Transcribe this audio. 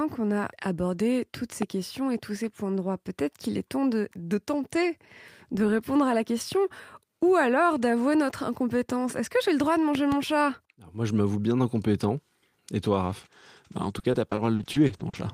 qu'on a abordé toutes ces questions et tous ces points de droit, peut-être qu'il est temps de, de tenter de répondre à la question ou alors d'avouer notre incompétence. Est-ce que j'ai le droit de manger mon chat moi, je m'avoue bien incompétent. Et toi, Raph bah, En tout cas, t'as pas le droit de le tuer, ton chat.